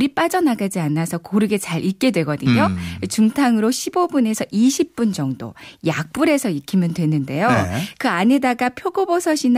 빠져나가지 않아서 고르게 잘 익게 되거든요. 음. 중탕으로 15분에서 20분 정도 약불에서 익히면 되는데요. 네. 그 안에다가 표고버섯이나